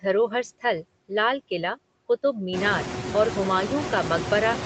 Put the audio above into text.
धरोहर स्थल लाल किला, क़ुतुब मीनार और हुमायूँ का मकबरा